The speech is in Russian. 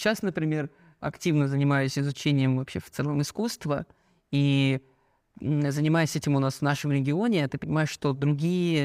сейчас, например, активно занимаюсь изучением вообще в целом искусства, и занимаясь этим у нас в нашем регионе, ты понимаешь, что другие